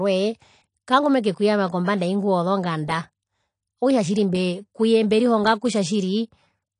roye kangumekekuyama kombanda yaingwi wozonganda okutja tjiri kuye mberihonga kutja tjiri